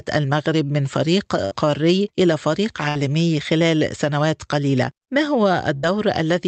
المغرب من فريق قاري إلى فريق عالمي خلال سنوات قليلة ما هو الدور الذي